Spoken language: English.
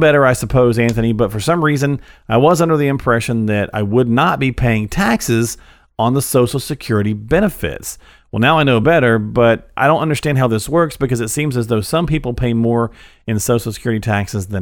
better, I suppose, Anthony, but for some reason, I was under the impression that I would not be paying taxes on the Social Security benefits. Well, now I know better, but I don't understand how this works because it seems as though some people pay more in Social Security taxes than